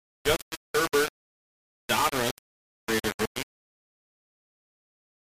Justin Herbert, Donruss rated rookie,